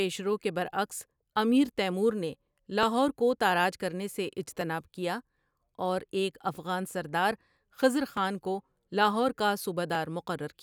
پیشرو کے برعکس امیر تیمور نے لاہور کو تاراج کرنے سے اجتناب کیا اور ایک افغان سردار خضر خان کو لاہور کا صوبہ دار مقرر